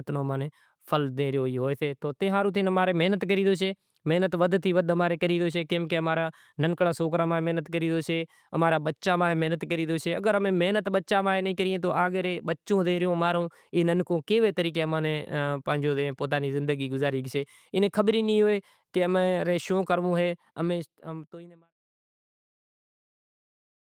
مانیں پھل ڈئی ریو سے، محنت کری ریو سے، نانکا امارا سوکرا محنت کری ریو سے اماں را بچاں ماہ محنت کری ریو سے۔ محنت کراں زے اماں رو بچو ریو اے پسے کہڑے نمونے پوتاں نیں زندگی گزاری شگشے۔ انیں خبر ئی نہیں ہوئے کہ اماں نیں شوں کرنڑو ہوئے، اگر اینوں بھنڑاوسو نہیں تو